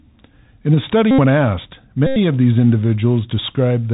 In a study, when asked, many of these individuals described that